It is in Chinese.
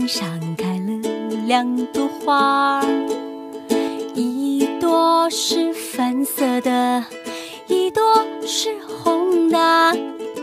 上开了两朵花，一朵是粉色的，一朵是红的。